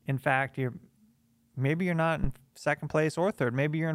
In fact, you're maybe you're not in second place or third. Maybe you're in